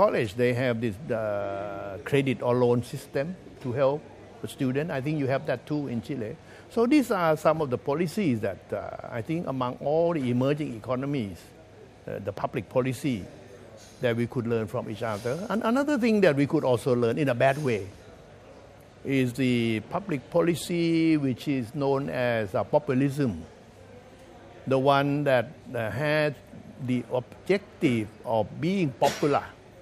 college, they have this uh, credit or loan system to help the student. I think you have that too in Chile. So these are some of the policies that uh, I think among all the emerging economies, uh, the public policy that we could learn from each other. And another thing that we could also learn in a bad way is the public policy which is known as uh, populism, the one that uh, had the objective of being popular